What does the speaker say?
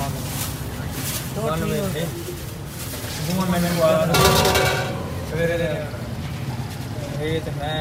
आम थे दुआ मिल को आ सवेरे जाए खड़े ये तो मैं